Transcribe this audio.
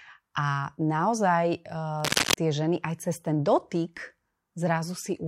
A naozaj eh, tie ženy aj cez ten dotyk zrazu si